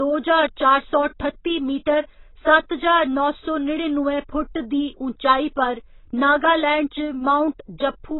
दो ज्हार चार सौ ठत्ती मीटर सत्त ज्हार नौ सौ नड़िनुए फुट्ट दी उच्चाई पर, नागालैंड च माउंट जपफू